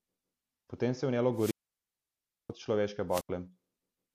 Potem se je vnelo kot človeške bakle.